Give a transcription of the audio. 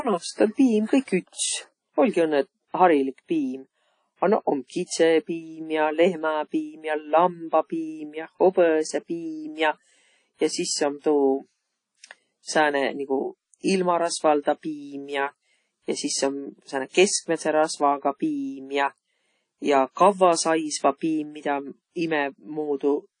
vanastõ oll' piim kõik üts. Oll'gi õnnõ harilik piim. A noq om kitsõpiim ja lehmäpiim ja lambapiim ja hobõsõpiim ja. Ja sis om tuu sääne niguq ilma rasvaldaq piim ja. Ja sis om sääne keskmädse rasvaga piim ja ja kavvasaisva piim, midä om imemuudu